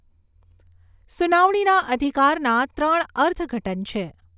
સુનાવણીના અધિકારના ત્રણ અર્થઘટન છે.